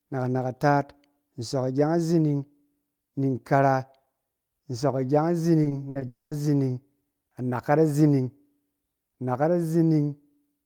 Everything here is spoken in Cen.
na kanakataat, nsɔk agyeng azining ni nkara, nsɔk agyeng azining na azining, anakat azining, anakat azining